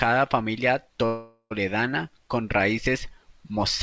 familia toledana con raíces